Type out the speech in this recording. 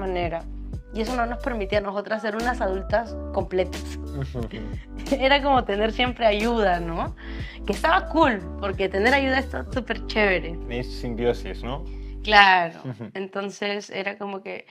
manera. Y eso no nos permitía a nosotras ser unas adultas completas. Era como tener siempre ayuda, ¿no? Que estaba cool, porque tener ayuda está súper chévere. Es simbiosis, ¿no? Claro. Entonces era como que,